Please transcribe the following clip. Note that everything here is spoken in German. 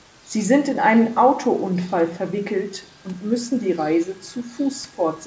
Sie sind in einen Autounfall verwickelt und müssen die Reise zu Fuß fortsetzen.